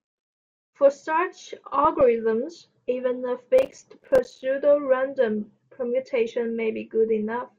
For such algorithms, even a fixed pseudo-random permutation may be good enough.